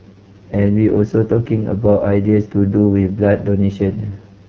and we also talking about ideas to do with blood donation